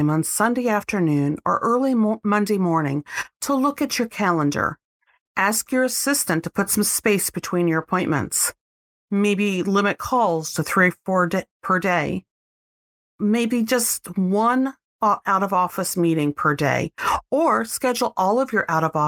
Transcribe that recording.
on Sunday afternoon or early mo- Monday morning to look at your calendar. Ask your assistant to put some space between your appointments. Maybe limit calls to three or four per day. Maybe just one out of office meeting per day, or schedule all of your out of